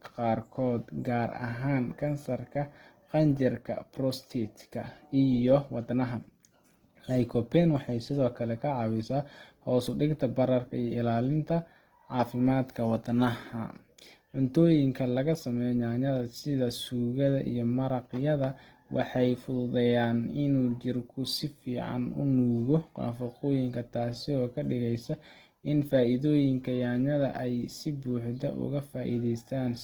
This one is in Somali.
qaarkood garahaan kansarka Prostatka' iyo wadnaha. Lycopene wexeey sidhookale kaa cawsa hoos udigta bararka iyo ilaalinta cafimadka wadnaha. Cuntooyinka lagasameeyo nyanyada sida suugada iyo maraqyada waxey fududeyaan inuu jirka sifican unuugo nafaqooyinka taasi oo kadigeysa in faidoyinka nyanyada ay si buxdo oga faideystaan.